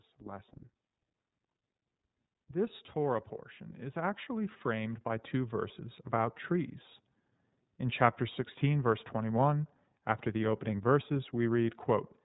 lesson. This Torah portion is actually framed by two verses about trees. In chapter 16, verse 21, after the opening verses, we read, quote,